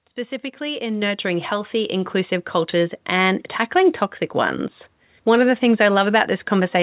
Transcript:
specifically in nurturing healthy, inclusive cultures and tackling toxic ones. One of the things I love about this conversation